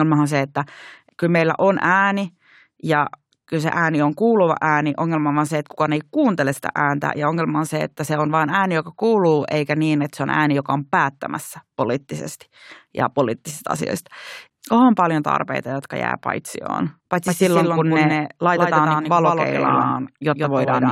ongelmahan on se, että kyllä meillä on ääni ja kyllä se ääni on kuuluva ääni. Ongelma on se, että kukaan ei kuuntele sitä ääntä ja ongelma on se, että se on vain ääni, joka kuuluu, eikä niin, että se on ääni, joka on päättämässä poliittisesti ja poliittisista asioista. On paljon tarpeita, jotka jää paitsioon. Paitsi silloin, kun ne laitetaan niin valokeilaan jotta voidaan niin